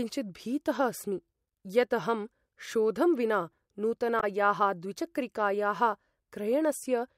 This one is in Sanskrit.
किञ्चिद् भीतः अस्मि यत् अहं शोधं विना नूतनायाः द्विचक्रिकायाः क्रयणस्य